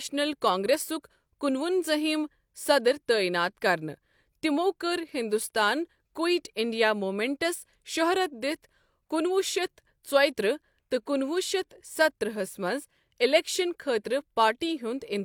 national کانگریسک کنونزٲہِم صدر تعیِنات کرنہٕ، تِمَو کٔر ہندوستان کُیِٹ انڑیا مومینٛٹس شہرَت دِتھ کُنوُہ شیتھ ژۄیترہ تہٕ کُنوُہ شیتھ ستترہَس منٛز اِلیکشن خٲطرٕ پارٹی ہنٛد